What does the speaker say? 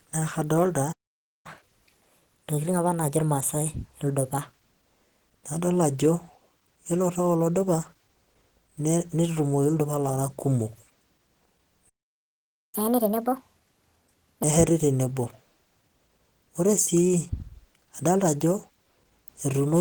ntokitin apa najo irmaasai ildupa ore tekuna dupa nitutumokibildupa lara kumok neeni tenebo ore si adolta ajo otuunoki